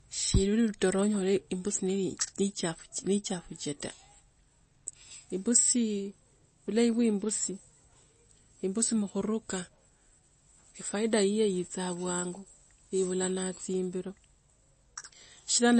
Sheli ulotona unyole imbusi ne chafu che ne chafuche taa. Imbusiii bulai bwa imbusi, imbusi mukhuruka, ifauda iyo icha bwangu iphulala timbiro. Sikila